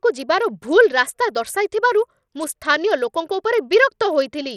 ଯିବାର ଭୁଲ୍ ରାସ୍ତା ଦର୍ଶାଇଥିବାରୁ ମୁଁ ସ୍ଥାନୀୟ ଲୋକଙ୍କ ଉପରେ ବିରକ୍ତ ହୋଇଥିଲି।